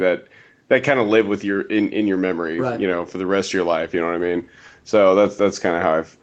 that that kind of live with your in, in your memory, right. you know, for the rest of your life, you know what I mean? So that's that's kind of how